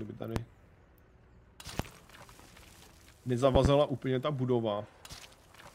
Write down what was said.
kdyby tady Nezavazela úplně ta budova.